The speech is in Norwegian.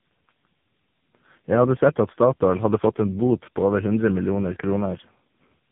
Jeg hadde sett at statoil hadde fått en bot på over 100 millioner kroner.